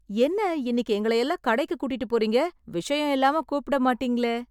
என்ன இன்னிக்கு எங்கள எல்லாம் கடைக்கு கூட்டிட்டுப் போறீங்க? விஷயம் இல்லாம கூப்பிட மாட்டேங்களே.